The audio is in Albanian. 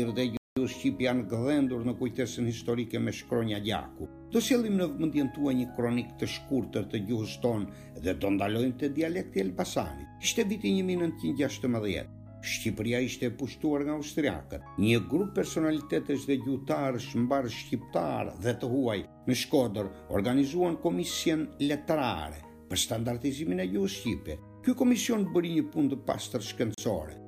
dhe gjusë Shqip janë gëdhendur në kujtesën historike me shkronja gjaku. Do sjellim në vëmendjen tuaj një kronik të shkurtër të gjuhës tonë dhe do ndalojmë te dialekti i Elbasanit. Ishte viti 1916. Shqipëria ishte e pushtuar nga austriakët. Një grup personalitetesh dhe gjuhëtarësh mbar shqiptar dhe të huaj në Shkodër organizuan komision letrare për standartizimin e gjuhë Shqipe. Kjo komision bëri një punë të pastër shkencore.